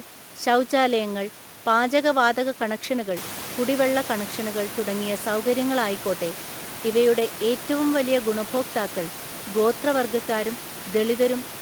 ശൗച്യാലയങ്ങള്‍, പാചകവാതക കണക്ഷനുകള്‍, കുടിവെള്ള കണക്ഷനുകള്‍ തുടങ്ങിയ സൗകര്യങ്ങളായിക്കോട്ടെ, ഇവയുടെ ഏറ്റവും വലിയ ഗുണഭോക്താക്കള്‍ ഗോത്രവര്ഗ്ഗക്കാരും ദളിതരും